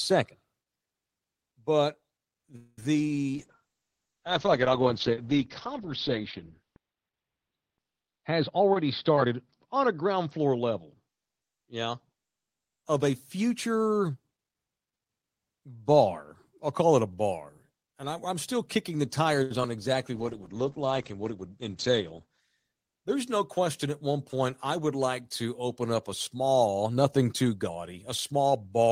second, but the I feel like it. I'll go ahead and say the conversation has already started on a ground floor level yeah, of a future bar. I'll call it a bar. And I, I'm still kicking the tires on exactly what it would look like and what it would entail. There's no question at one point I would like to open up a small, nothing too gaudy, a small